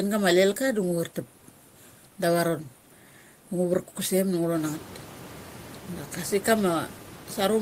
senga ma leika da ngu char tup ola varon. Ngu var ka kaseng da ngu thon angngeth. Daka sik kama sarumga